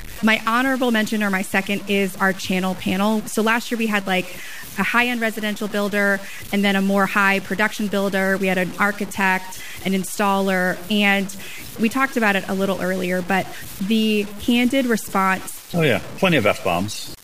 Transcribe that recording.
My honorable mention or my second is our channel panel. So last year we had like a high end residential builder and then a more high production builder. We had an architect an installer. And we talked about it a little earlier, but the candid response. Oh, yeah. Plenty of F bombs.